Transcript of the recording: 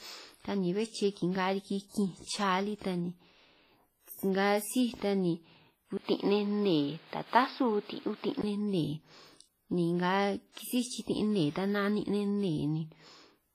ta ni be'é che kinga riki kinj cha lí ta ni nga síj ta ni utin' ninj nnee ta tasu utin' utin' nin nnee, ni nga kisíj chitin' nnee ta nanin' nej nnee ni